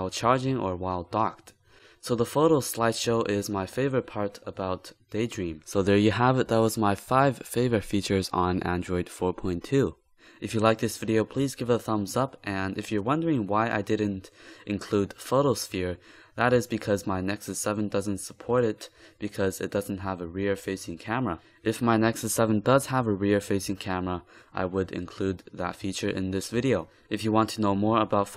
charging or while docked. So the photo slideshow is my favorite part about Daydream. So there you have it, that was my 5 favorite features on Android 4.2. If you like this video, please give it a thumbs up, and if you're wondering why I didn't include Photosphere, that is because my Nexus 7 doesn't support it because it doesn't have a rear-facing camera. If my Nexus 7 does have a rear-facing camera, I would include that feature in this video. If you want to know more about